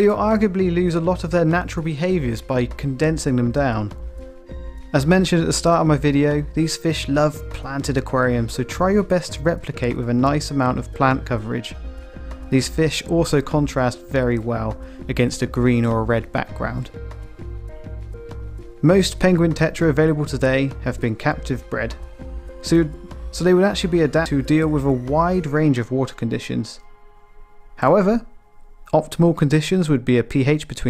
you'll arguably lose a lot of their natural behaviours by condensing them down. As mentioned at the start of my video, these fish love planted aquariums, so try your best to replicate with a nice amount of plant coverage. These fish also contrast very well against a green or a red background. Most penguin tetra available today have been captive bred, so, so they would actually be adapted to deal with a wide range of water conditions. However, optimal conditions would be a pH between